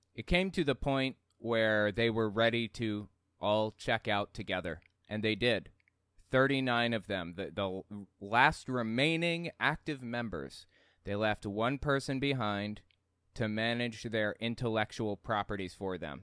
It came to the point where they were ready to all check out together, and they did. 39 of them, the, the last remaining active members, they left one person behind to manage their intellectual properties for them.